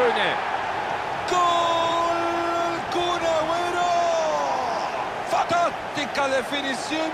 Bruyne. ¡Gol! ¡Kun Agüero! ¡Fantástica definición